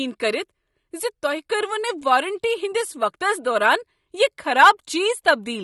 کٔرتھ ز تۄہہ کوٚروٕ نہٕ وارنٹی ہٕنٛدس وقتس دوران یہ خراب چیز تبدیل۔